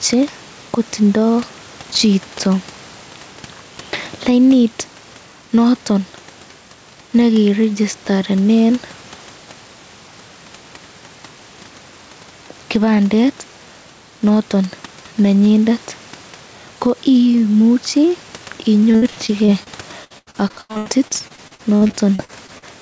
kotindo chito lainit noton nekiregistarenen kibandet noton nenyondet, koimuchi